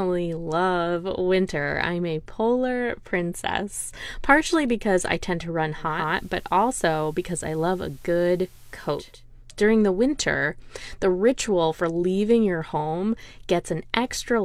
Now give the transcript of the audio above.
love winter. I'm a polar princess, partially because I tend to run hot, but also because I love a good coat. During the winter, the ritual for leaving your home gets an extra